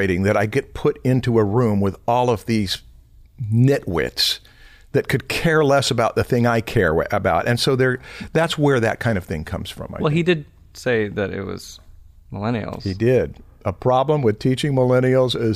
that I get put into a room with all of these nitwits that could care less about the thing I care about, and so there, that's where that kind of thing comes from. I well, think. he did say that it was millennials. He did. A problem with teaching millennials is